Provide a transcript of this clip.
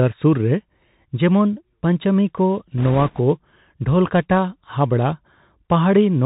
ᱥᱩᱨ ᱨᱮ ᱾ᱡᱮᱢᱚᱱ ᱯᱟᱸᱪᱟᱢᱤ ᱠᱚ, ᱱᱚᱣᱟ ᱠᱚ ᱰᱷᱚᱞᱠᱟᱴᱟ, ᱦᱟᱵᱲᱟ ᱯᱟᱦᱟᱲᱤ ᱱᱚᱣᱟ